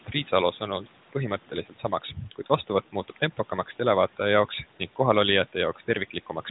Riisalo sõnul põhimõtteliselt samaks, kuid vastuvõtt muutub tempokamaks televaataja jaoks ning kohalolijate jaoks terviklikumaks